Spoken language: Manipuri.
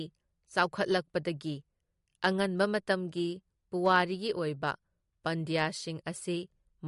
ꯆꯥꯎꯈꯠꯂꯛꯄꯗꯒꯤ ꯑꯉꯟꯕ ꯃꯇꯝꯒꯤ ꯄꯨꯋꯥꯔꯤꯒꯤ ꯑꯣꯏꯕ ꯄꯥꯟꯗ꯭ꯌꯥꯁꯤꯡ ꯑꯁꯤ